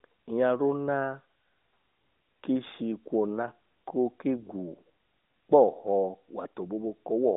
Nyya rona kishi kwo ona ki igwu kpo oho to obobo ko owoho